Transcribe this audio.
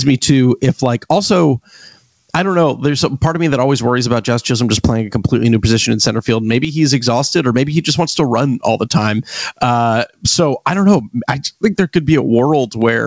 me too if like also I don't know. There's a part of me that always worries about Jazz Chisholm just playing a completely new position in center field. Maybe he's exhausted, or maybe he just wants to run all the time. Uh, so I don't know. I think there could be a world where